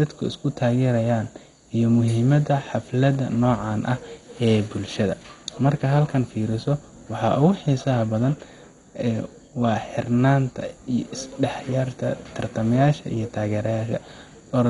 dadka isu taageerayaan, iyo muhiimadda xafladaha noocan ah ee bulsho ahaan. Marka aad halkan fiiriso, waxa ugu xiisaha badan waa isku xirnaanta u dhaxaysa tartamayaasha iyo taageerayaasha.